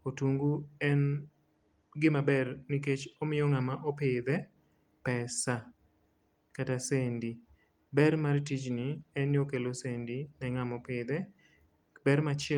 Otungu en gimaber nikech omiyo ng'ama opidhe pesa kata sendi. Ber mar tijni en ni okelo sendi ne ng'ama opidhe. Ber machielo